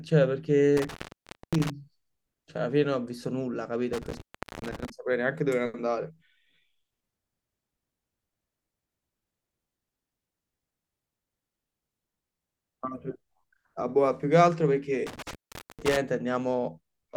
Cioè, perché Cioè, alla fine non ho visto nulla, capito? saprei neanche dove andare. A Boa più che altro perché, effettivamente andiamo